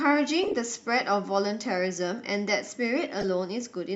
encouraging the spread of voluntarism and that spirit alone is good